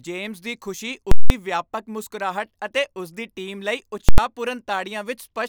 James ਦੀ ਖੁਸ਼ੀ ਉਸ ਦੀ ਵਿਆਪਕ ਮੁਸਕਰਾਹਟ ਅਤੇ ਉਸ ਦੀ ਟੀਮ ਲਈ ਉਤਸ਼ਾਹਪੂਰਨ ਤਾੜੀਆਂ ਵਿੱਚ ਸਪੱਸ਼ਟ